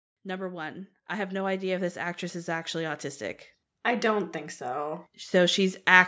Number one, I have no idea if this actress is actually autistic. I don't think so. So she's